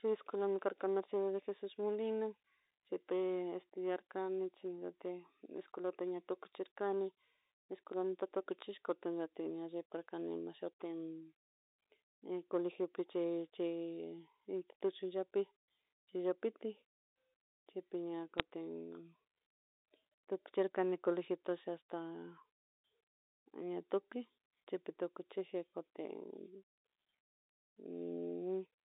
chay escueami carka mercedes de Jesus Molina, chaypi estudiarcani chashnallatik ña escuelata chashna tukuchirkani escuelata tucushi kutin llatik ña riparñani ima shutin colegiopi chay chay institullapi chayllapitik chaypi ña kutin tukuchircani colegiotashi ashta tukuy chaypi tukuchiji cutin